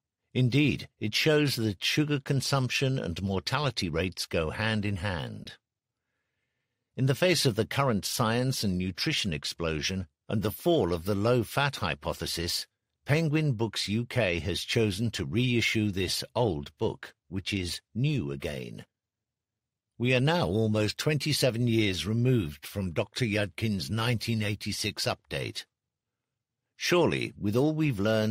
Indeed, it shows that sugar consumption and mortality rates go hand in hand. In the face of the current science and nutrition explosion and the fall of the low fat hypothesis, Penguin Books UK has chosen to reissue this old book, which is new again. We are now almost 27 years removed from Dr. Yudkin's 1986 update, Surely, with all we've learned,